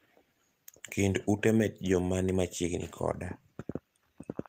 Kind ute metjo mani machiegni koda